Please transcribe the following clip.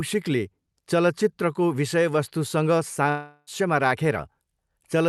कौशिकले चलचित्रको विषयवस्तुसँग सामञ्जस्यमा राखेर